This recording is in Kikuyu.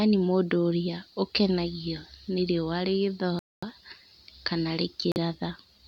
yaani mũndũ ũrĩa ũkenagio nĩ riũa rĩgĩthũa kana rĩkĩratha.